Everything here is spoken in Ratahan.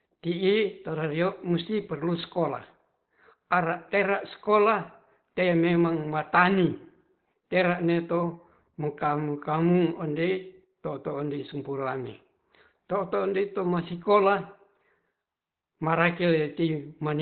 ti'i torario musti perlu sekolah are era sekola tememang ba tani tera ne to mokamu-kamu ondei toto ondei sumperane totondi masekolah marekel ti